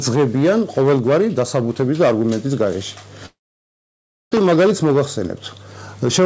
ილანძღებიან ყოველგვარი დასაბუთების და არგუმენტის გარეშე. მარტივ მაგალითს მოგახსენებთ.